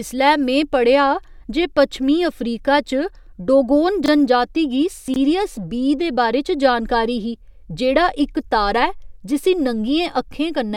जिसलै में पढ़ेआ जे पच्छमीं अफ्रीका च डोगोन जनजाति गी 'सीरियस बी' दे बारे च जानकारी ही, जेह्ड़ा इक तारा ऐ, जिस्सी नंगियें अक्खें कन्नै